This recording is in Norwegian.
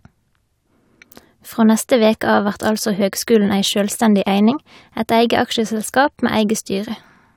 Frå neste veke av vert altså høgskulen ei sjølvstendig eining , eit eige aksjeselskap med eige styre.